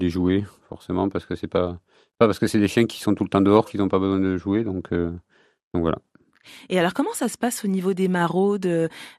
jouets, forcément, parce que c'est pas, pas parce que c'est des chiens qui sont tout le temps dehors qu'ils n'ont pas besoin de jouer. Donc, donc voilà. Et alors, comment ça se passe au niveau des maraudes